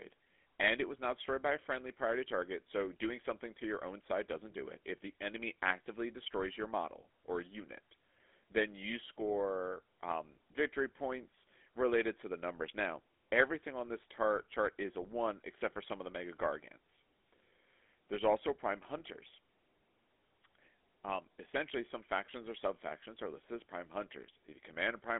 and it was not destroyed by a friendly priority target, so doing something to your own side doesn't do it. If the enemy actively destroys your model or unit, then you score um, victory points related to the numbers. Now, everything on this tar- chart is a one except for some of the Mega Gargants. There's also Prime Hunters. Um, essentially, some factions or subfactions are listed as prime hunters. If you command a prime